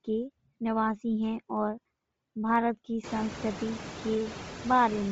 के निवासी हैं। और भारत की संस्कृती के बारे